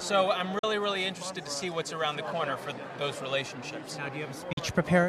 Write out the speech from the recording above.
So I'm really really interested to see what's around the corner for those relationships. Now, do you have a speech prepared?